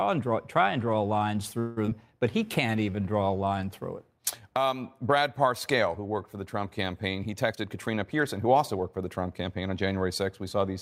and draw, try and draw lines through them, but he can't even draw a line through it. Um, Brad Parscale, who worked for the Trump campaign, he texted Katrina Pearson, who also worked for the Trump campaign on January 6th. We saw these